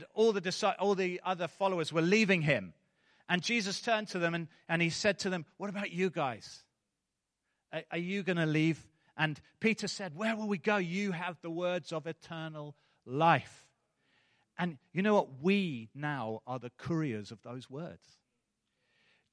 all, the, all the other followers were leaving him. And Jesus turned to them and, and he said to them, What about you guys? Are, are you going to leave and Peter said, Where will we go? You have the words of eternal life. And you know what? We now are the couriers of those words.